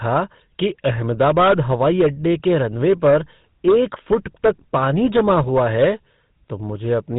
कि अहमदाबाद हवाई अड्डे के रनवे पर एक फ़ुट तक पानी जमा हुआ है तो मुझे अपनी